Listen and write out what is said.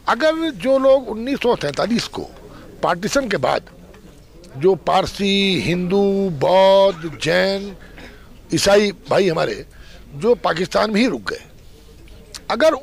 अगर जो लोग उन्नीस को पार्टीशन के बाद जो पारसी हिंदू बौद्ध जैन ईसाई भाई हमारे जो पाकिस्तान में ही रुक गए अगर